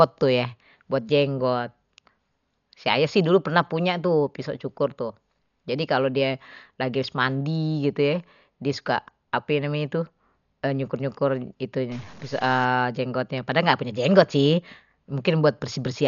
tuh ye, buat jenggot kayak ayah sih dulu pernah punya tuh pisau cukur tuh jadi kalau dia lagi wes mandi gitu ye dia suka apa namanya itu nyukut-ngikut itunya bisa jenggotnya padahal nggak punya jenggot sih mungkin buat bersih-bersih